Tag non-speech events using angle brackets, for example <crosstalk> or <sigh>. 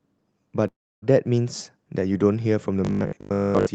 but that means that you don't hear from the <unintelligible> majority